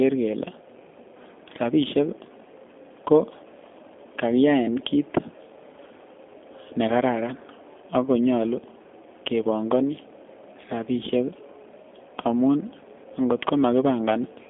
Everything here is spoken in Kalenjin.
kele rapisiek ko kakiyaen kit nekararan ako nyolu kobongoni rapisiek amun ngotko makibangan ih